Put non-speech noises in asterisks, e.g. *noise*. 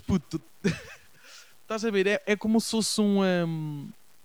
puto, *laughs* estás a ver? É, é como se fosse um, um